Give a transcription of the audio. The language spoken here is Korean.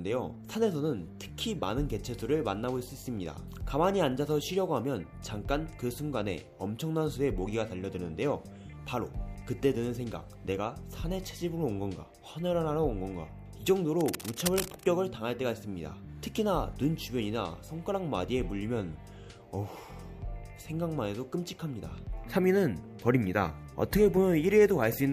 있는데요. 산에서는 특히 많은 개체수를 만나볼 수 있습니다. 가만히 앉아서 쉬려고 하면 잠깐 그 순간에 엄청난 수의 모기가 달려드는데요. 바로 그때 드는 생각, 내가 산에 채집으로 온 건가, 헌혈을 하러 온 건가. 이 정도로 무차을 폭격을 당할 때가 있습니다. 특히나 눈 주변이나 손가락 마디에 물리면 어후 생각만 해도 끔찍합니다. 3위는 벌입니다. 어떻게 보면 1위에도 갈 수